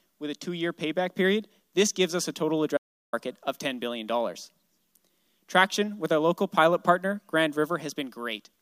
with a two-year payback period, this gives us a total addressable market of $10 billion. Traction with our local pilot partner, Grand River, has been great.